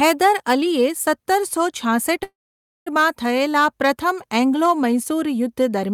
હૈદર અલીએ સત્તરસો છાસઠમાં થયેલા પ્રથમ એંગ્લો મૈસૂર યુદ્ધ